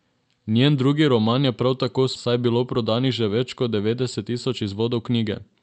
Njen drugi roman je prav tako saj je bilo prodanih že več kot devetdeset tisoč izvodov knjige.